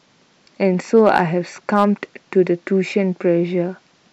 and so I have succumbed to the tuition pressure